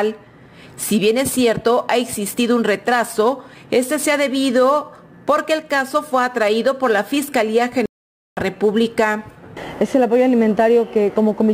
si bien es cierto, ha existido un retraso, este se ha debido porque el caso fue atraído por la Fiscalía General República. Es el apoyo alimentario que como Comisión